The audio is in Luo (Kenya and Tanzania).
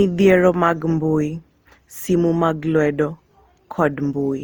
Midhiero mag mbui, simu mag lwedo, kod mbui